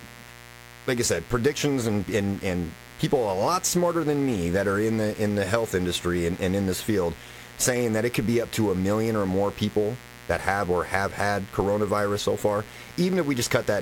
like I said, predictions and, and, and people a lot smarter than me that are in the, in the health industry and, and in this field saying that it could be up to a million or more people that have or have had coronavirus so far, even if we just cut that